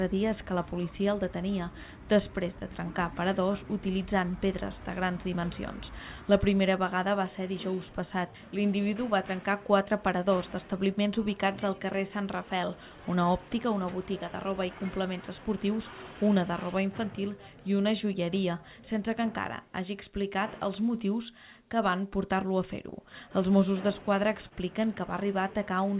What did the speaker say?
dies que la policia el detenia, després de trencar paradors utilitzant pedres de grans dimensions. La primera vegada va ser dijous passat. L'individu individu va trencar quatre paradors d'establiments ubicats al carrer Sant Rafel, una òptica, una botiga de roba i complements esportius, una de roba infantil i una joieria, sense que encara hagi explicat els motius que van portar-lo a fer-ho. Els Mossos d'Esquadra expliquen que va arribar a atacar un